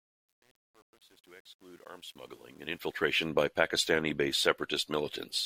Its stated purpose is to exclude arms smuggling and infiltration by Pakistani-based separatist militants.